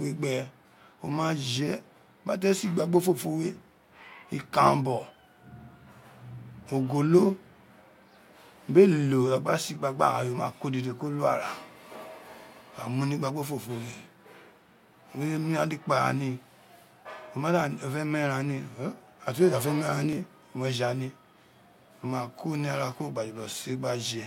we gbe re wo ma je biri ate se igba ghgha ọfofe we ikanbo, ogolo biri elilo ta gba si gbagba wo ka dede ko ara lilo ka mu ni igbagbofofo we wó nemi mu olikapara ni wo ma ko ni ara kuro gba fọlo se gba fe